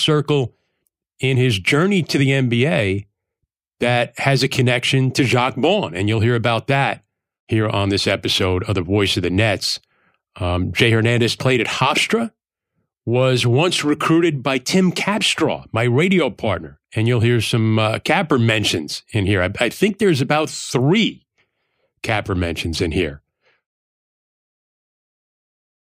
circle in his journey to the NBA that has a connection to Jacque Vaughn. And you'll hear about that here on this episode of The Voice of the Nets. Um, Jay Hernandez played at Hofstra, was once recruited by Tim Capstraw, my radio partner. And you'll hear some uh, Capper mentions in here. I, I think there's about three Capper mentions in here. So you want to you want to stay tuned for that. But